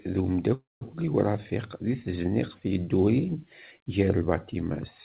d umdakel-iw Rafiq deg tezniqt yeddurin gar lbaṭimat.